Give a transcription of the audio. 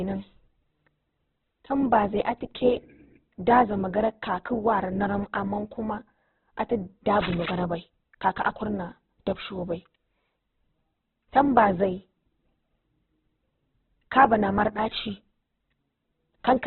nen tambazai da dlama gara kaki wara narram amman atukuma dabune gara bai kaki akurna dabsho bai tambafai kabine mardaci kan ka